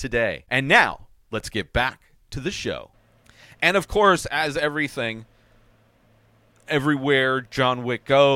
today. And now, let's get back to the show. And of course, as everything, everywhere John Wick goes,